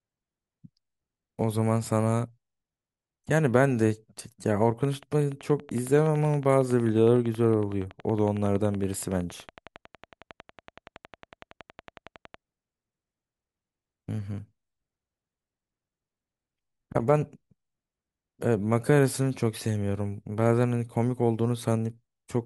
O zaman sana yani ben de ya Orkun Işıtmak'ı çok izlemem ama bazı videolar güzel oluyor. O da onlardan birisi bence. Hı hı. Ya ben e, makarasını çok sevmiyorum. Bazen hani komik olduğunu sanıp çok